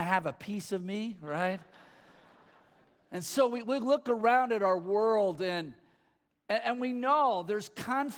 have a piece of me, right? and so we, we look around at our world and, and we know there's conflict